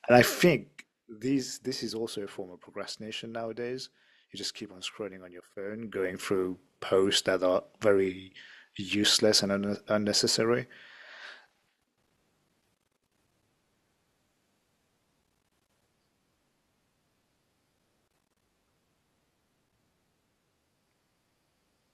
And I think these this is also a form of procrastination nowadays. You just keep on scrolling on your phone, going through posts that are very useless and un unnecessary.